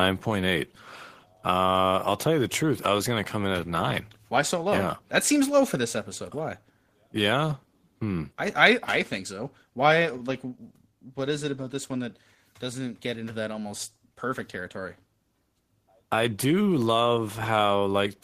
nine point eight. Uh, I'll tell you the truth. I was going to come in at nine. Why so low? Yeah. That seems low for this episode. Why? Yeah. Hmm. I, I, I think so. Why? Like, what is it about this one that doesn't get into that almost perfect territory? I do love how, like,